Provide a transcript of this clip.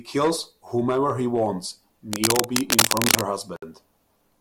kills whomever he wants," Niobe informs her husband.